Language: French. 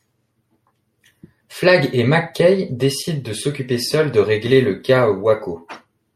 Flagg et McKaye décident de s'occuper seuls de régler le cas Waco...